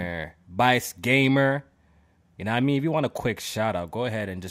here? Bice Gamer. You know what I mean? If you want a quick shout out, go ahead and just